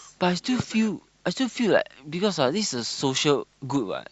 but I still feel I still feel like because ah this is a social good [what]